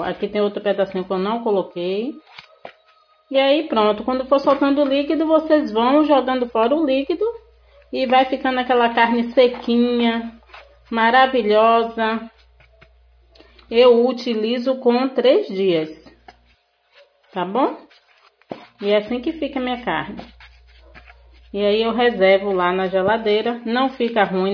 Aqui tem outro pedacinho que eu não coloquei. E aí pronto, quando for soltando o líquido, vocês vão jogando fora o líquido e vai ficando aquela carne sequinha, maravilhosa. Eu utilizo com três dias, tá bom? E é assim que fica a minha carne. E aí eu reservo lá na geladeira, não fica ruim